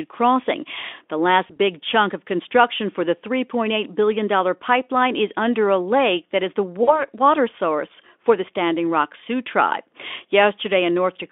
crossing. The last big chunk of construction for the $3.8 billion pipeline is under a lake that is the water source for the Standing Rock Sioux tribe. Yesterday, a North